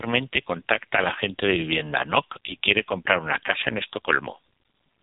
contacta al agente de vivienda Knock y quiere comprar una casa en Estocolmo.